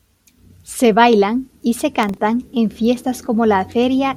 Se bailan y se cantan en fiestas como la Feria